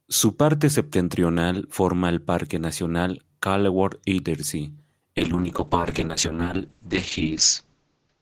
Su parte septentrional forma el parque nacional "Kellerwald-Edersee", el único parque nacional de Hesse.